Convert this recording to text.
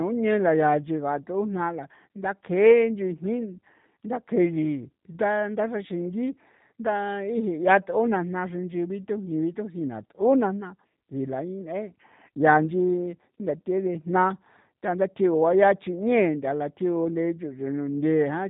nu ne la yaa chi ngath'u jna la ndaakje'en nchijni ndakjeyii nda xraxingi nda ji'ia th'una jna xrinchi bithujin bithujin na th'una jna jna ala ine'e yaa nchi jnde then bijna tanda thji'u guaya chinee ntha la thiu nthe chru chru nunthe ja'an